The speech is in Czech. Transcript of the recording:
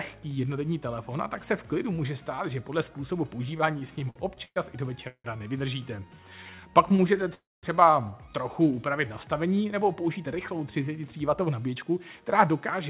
lehký jednodenní telefon a tak se v klidu může stát, že podle způsobu používání s ním občas i do večera nevydržíte. Pak můžete třeba trochu upravit nastavení nebo použít rychlou 33W nabíječku, která dokáže